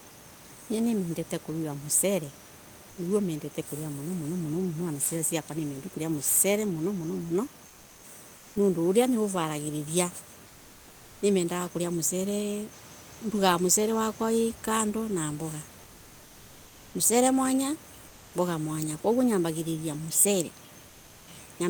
Nie nimendete kuruga mucele niguo mendete kuruga muno muno muno na ciana ciakwa ni mendu kuria mucele muno nondu uria niuvaragiria nimendaga kulia mucele ndugaga mucele wakwa wi kando na mboga mwanya mucele mwanya koguo nyambagia na